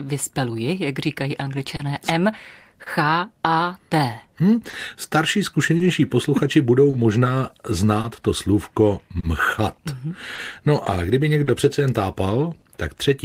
vyspeluji, jak říkají angličané. M H-A-T. Hmm, starší, zkušenější posluchači budou možná znát to slůvko mchat. Mm-hmm. No a kdyby někdo přece jen tápal, tak třetí